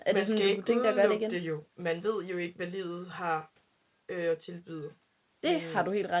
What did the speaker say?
man det sådan, ikke ting, der gør det igen? Det jo. Man ved jo ikke, hvad livet har øh, at tilbyde. Det øh, har du helt ret